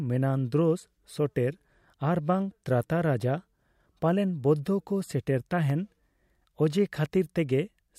Menandros Soter ᱟᱨᱵᱟᱝ ᱛᱨᱟᱛᱟ ᱨᱟᱡᱟ, ᱯᱟᱞᱮᱱ ᱵᱳᱫᱽᱫᱷᱚ ᱠᱚ ᱥᱮᱴᱮᱨ ᱛᱟᱦᱮᱱ ᱚᱡᱮ ᱠᱷᱟᱹᱛᱤᱨ ᱛᱮᱜᱮ